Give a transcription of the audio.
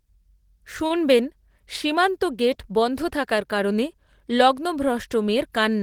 শুনবেন সীমান্ত গেট বন‌ধ থাকার কারণে লগ্নভ্রষ্ট মেয়ের কান্না